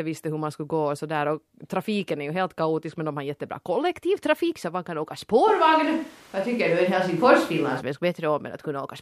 visste hur man skulle gå och så och trafiken är ju helt kaotisk men de har jättebra kollektivtrafik så man kan åka spårvagn. Vad tycker du en Helsingfors finlandssvensk bättre om än att kunna åka